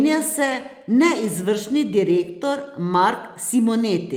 se neizvršni direktor Mark Simoneti.